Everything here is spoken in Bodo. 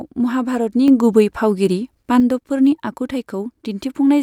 महाभारतनि गुबै फावगिरि पान्डबफोरनि आखुथाइखौ दिन्थिफुंनाय